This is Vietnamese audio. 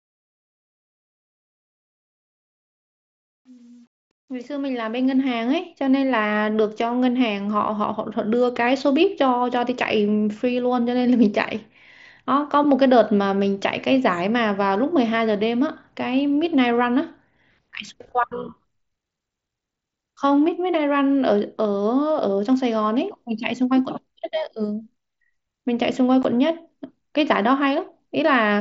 Ừ. Ngày xưa mình làm bên ngân hàng ấy, cho nên là được cho ngân hàng họ họ họ, họ đưa cái số bib cho cho đi chạy free luôn cho nên là mình chạy. Đó, có một cái đợt mà mình chạy cái giải mà vào lúc 12 giờ đêm á, cái Midnight Run á, chạy xung quanh không Mid Midnight Run ở ở ở trong Sài Gòn ấy mình chạy xung quanh quận nhất ấy. Ừ. mình chạy xung quanh quận nhất cái giải đó hay lắm ý là